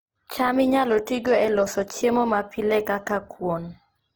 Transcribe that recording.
cham inyalo tigo e loso chiemo mapile kaka kuon